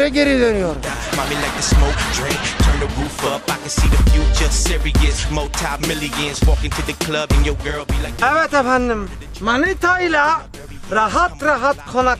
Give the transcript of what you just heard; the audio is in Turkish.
geri dönüyoruz. Evet efendim. Manita ile rahat rahat